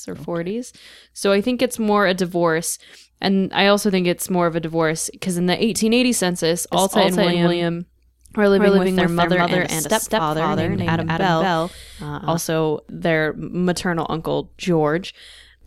or okay. 40s. So I think it's more a divorce. And I also think it's more of a divorce because in the 1880 census, Alta and William are living with their mother and a stepfather mm. named hmm. Adam Bell, uh, also their maternal uncle, George.